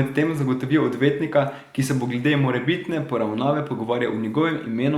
medtem zagotovil odvetnika, ki se bo glede morebitne poravnave pogovarjal v njegovem imenu,